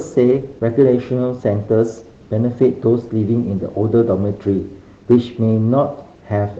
said recreational centres benefit those living in the older dormitory which may not have